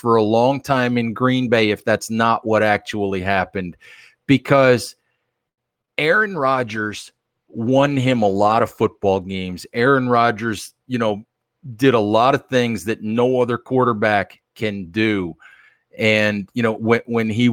for a long time in Green Bay if that's not what actually happened, because Aaron Rodgers won him a lot of football games. Aaron Rodgers, you know, did a lot of things that no other quarterback can do. And, you know, when when he